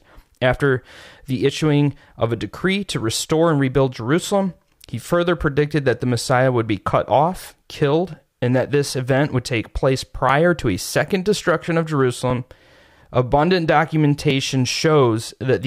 after the issuing of a decree to restore and rebuild Jerusalem. He further predicted that the Messiah would be cut off, killed, and that this event would take place prior to a second destruction of Jerusalem. Abundant documentation shows that